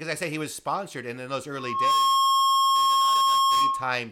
I say he was sponsored, and in those early days, there was a lot of like daytime